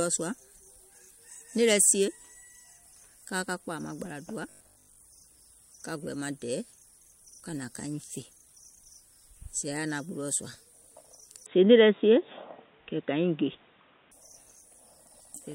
sùȧ, nìì lɛ sie ka ka kpȧȧ maŋ gbàlȧ tùwa, ka gɔ̀ɛ̀ɛ̀ maŋ dɛɛ, ka hnàŋ ka nyiŋ fè, sèè ȧŋ yaȧ naàŋ gboloɔ̀ sùȧ, sèè nìì lɛ sie, kɛ̀ kȧ nyiŋ dè, kɛ̀